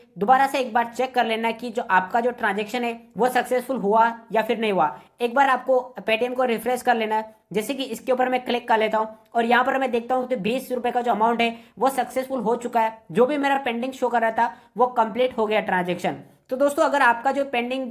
दोबारा से एक बार चेक कर लेना कि जो आपका जो ट्रांजेक्शन है वो सक्सेसफुल हुआ या फिर नहीं हुआ एक बार आपको पेटीएम को रिफ्रेश कर लेना है जैसे कि इसके ऊपर मैं क्लिक कर लेता हूँ और यहाँ पर मैं देखता हूँ तो बीस रुपये का जो अमाउंट है वो सक्सेसफुल हो चुका है जो भी मेरा पेंडिंग शो कर रहा था वो कंप्लीट हो गया ट्रांजेक्शन तो दोस्तों अगर आपका जो पेंडिंग